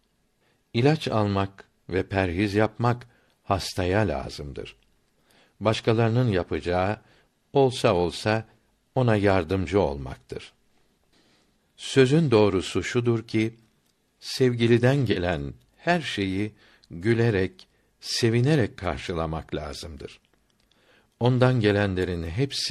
İlaç almak ve perhiz yapmak hastaya lazımdır. Başkalarının yapacağı olsa olsa ona yardımcı olmaktır. Sözün doğrusu şudur ki sevgiliden gelen her şeyi gülerek, sevinerek karşılamak lazımdır. Ondan gelenlerin hepsi